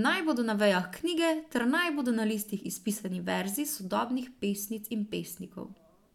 Naj bodo na vejah knjige ter naj bodo na listih izpisani verzi sodobnih pesnic in pesnikov.